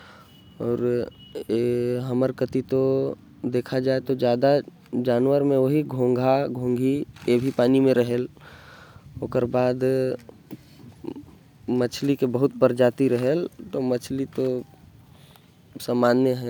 रहथे।